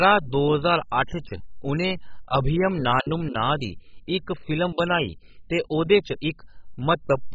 दो ज्हार अट्ठ च उʼनें ‘अभियम नानुम` नांऽ दी इक फिल्म बनाई ते ओह्‌‌‌‌दे च इक म्हत्तवपूर्ण